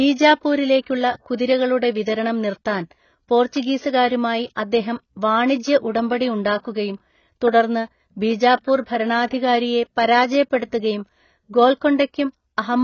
ബീജാപൂരിലേക്കുള്ള കുതിരകളുടെ വിതരണം നിർത്താൻ പോർച്ചുഗീസുകാരുമായി അദ്ദേഹം വാണിജ്യ ഉടമ്പടി ഉണ്ടാക്കുകയും തുടർന്ന് ബീജാപ്പൂർ ഭരണാധികാരിയെ പരാജയപ്പെടുത്തുകയും ഗോൽക്കൊണ്ടയ്ക്കും